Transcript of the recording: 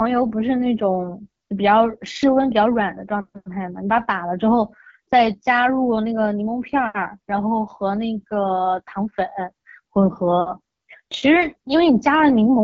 黄油不是那种比较室温比较软的状态嘛？你把它打了之后，再加入那个柠檬片儿，然后和那个糖粉混合。其实，因为你加了柠檬